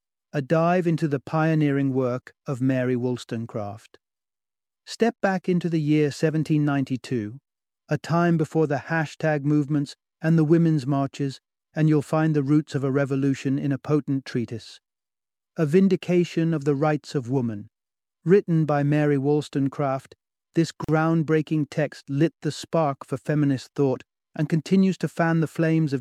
a dive into the pioneering work of Mary Wollstonecraft. Step back into the year 1792, a time before the hashtag movements and the women's marches, and you'll find the roots of a revolution in a potent treatise. A Vindication of the Rights of Woman. Written by Mary Wollstonecraft, this groundbreaking text lit the spark for feminist thought and continues to fan the flames of